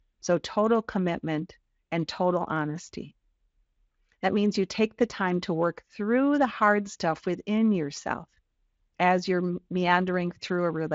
So, total commitment and total honesty. That means you take the time to work through the hard stuff within yourself as you're meandering through a